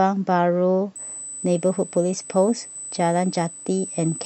Baru Neighbourhood Police Post Jalan Jati and